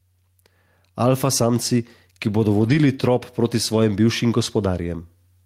Alfa samci, ki bodo vodili trop proti svojim bivšim gospodarjem.